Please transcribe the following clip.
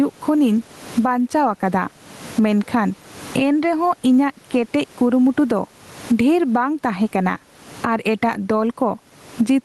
ᱠᱷᱚᱱᱤᱧ ᱵᱟᱧᱪᱟᱣ ᱟᱠᱟᱫᱟ ᱢᱮᱱᱠᱷᱟᱱ ᱮᱱᱨᱮᱦᱚᱸ, ᱤᱧᱟᱜ ᱠᱮᱴᱮᱡ ᱠᱩᱨᱩᱢᱩᱴᱩ ᱫᱚ ᱰᱷᱮᱨ ᱵᱟᱝ ᱛᱟᱦᱮᱠᱟᱱᱟ ᱟᱨ ᱮᱴᱟᱜ ᱫᱚᱞ ᱠᱚ